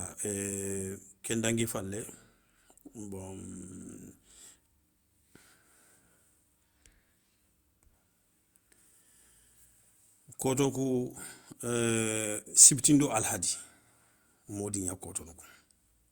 éééé ken dangui falé bon koto kou sibiti ndo alhadi, modi gna kotona kouŋa.